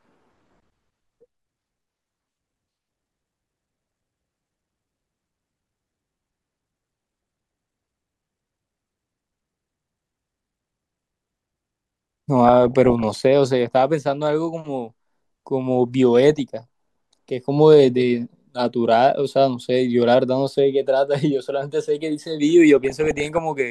No, ah, pero no sé, o sea, yo estaba pensando algo como, como bioética, que es como de, de natural, o sea, no sé, yo la verdad no sé de qué trata y yo solamente sé que dice bio y yo pienso que tiene como que ver